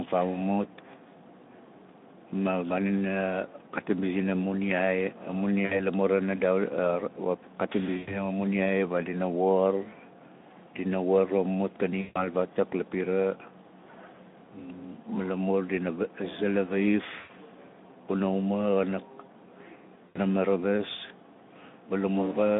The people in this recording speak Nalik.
faa mumut, ma maadina katin pizin a mun yaii a mun yaai. madina worr, dina wor ra mumut kana imaal faa tak la pira, ma lamur duna ka zala vaif kuma uma xanak kana maravas, ma lamur xa